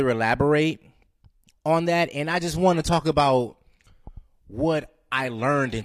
elaborate on that and I just want to talk about what I learned in